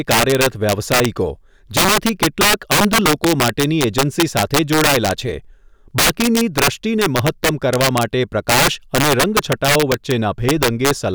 કાર્યરત વ્યાવસાયિકો, જેમાંથી કેટલાક અંધ લોકો માટેની એજન્સી સાથે જોડાયેલા છે, બાકીની દૃષ્ટિને મહત્તમ કરવા માટે પ્રકાશ અને રંગ છટાઓ વચ્ચેના ભેદ અંગે સલાહ